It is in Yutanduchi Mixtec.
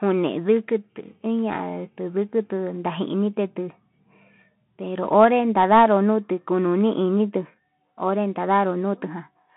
njunedukutu uña njunidutu ndajine kutu, pero onre ndadado note kununi nituu onre dadanró nutu ján,